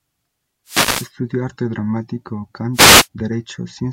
Estudió arte dramático, canto, derecho, ciencias